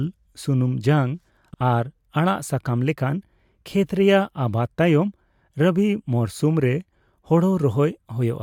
ᱥᱩᱱᱩᱢ ᱡᱟᱝ ᱟᱨ ᱟᱲᱟᱜᱼᱥᱟᱠᱟᱢ ᱞᱮᱠᱟᱱ ᱠᱷᱮᱛ ᱨᱮᱭᱟᱜ ᱟᱵᱟᱫ ᱛᱟᱭᱚᱢ ᱨᱚᱵᱤ ᱢᱚᱨᱥᱩᱢ ᱨᱮ ᱦᱳᱲᱳ ᱨᱚᱦᱚᱭ ᱦᱳᱭᱳᱜᱼᱟ